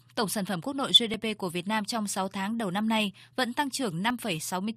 tổng sản phẩm quốc nội GDP của Việt Nam trong 6 tháng đầu năm nay vẫn tăng trưởng 5,64%,